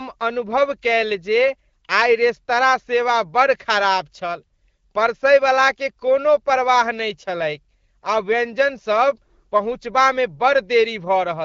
अनुभव कएल जे आइ रेस्तराँ सेवा बड़ खराब छल। परसैवलाकेँ कोनो परवाह नहि छलैक आ व्यंजन सब पहुँचाबामे बड़ देरी भ रहल